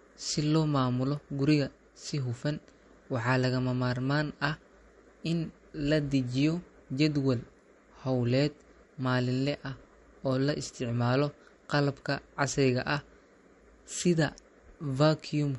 Si loo maamulo guriga si hufan, waxaa lagama maarmaan ah in la dejiyo jadwal hawleed maalinle ah oo la isticmaalo qalabka casriga ah sida vacuum